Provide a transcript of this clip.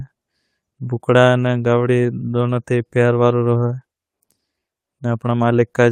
बुखडा न गावडी दोनों ते प्यार वारो रोहे। अपना मालिक का